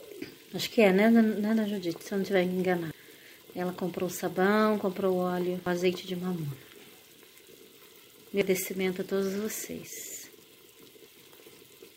Acho que é, né, Nada, Judite? Se eu não estiver enganada. Ela comprou o sabão, comprou o óleo, azeite de mamona. Meu agradecimento a todos vocês.